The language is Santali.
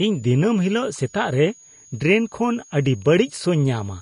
ᱤᱧ ᱫᱤᱱᱟᱹᱢ ᱦᱤᱞᱳᱜ ᱥᱮᱛᱟᱜᱨᱮ ᱰᱨᱮᱱ ᱠᱷᱚᱱ ᱟᱹᱰᱤ ᱵᱟᱹᱲᱤᱡ ᱥᱚᱧ ᱧᱟᱢᱼᱟ ᱾